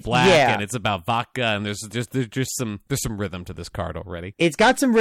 black yeah. and it's about vodka and there's just there's just some there's some rhythm to this card already. It's got some